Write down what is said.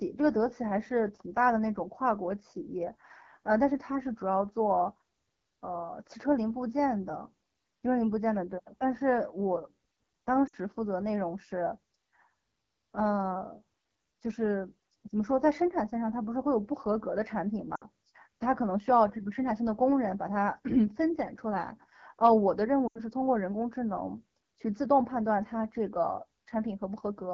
这个德企还是挺大的那种跨国企业，呃，但是它是主要做，呃，汽车零部件的，汽车零部件的，对。但是我当时负责内容是，呃，就是怎么说，在生产线上它不是会有不合格的产品嘛，它可能需要这个生产线的工人把它 分拣出来。哦，我的任务是通过人工智能去自动判断它这个产品合不合格，